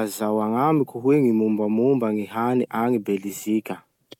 Lazao agnamiko hoe gny mombamomba gny hany agny Belizika?